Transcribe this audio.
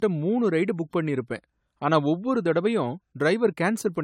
மூணு ride book பண்ணிருப்பேன், ஆனா ஒவ்வொரு தடவையும் டிரைவர் கேன்ஸல்